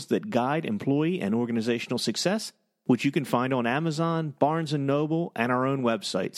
That Guide Employee and Organizational Success, which you can find on Amazon, Barnes & Noble, and our own website,